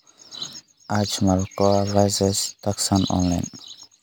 Arch Mal Coeur Vaiss [taxane online].